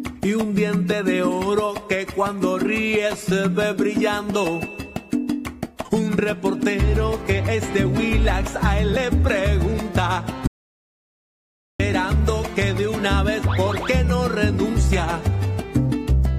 Y un diente de oro que cuando ríe se ve brillando. Un reportero que es de Willax a él le pregunta esperando que de una vez, ¿por qué no renuncia?